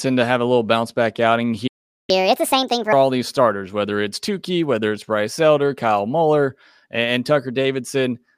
to have a little bounce back outing here. It's the same thing for all these starters, whether it's Touki, whether it's Bryce Elder, Kyle Muller, and Tucker Davidson.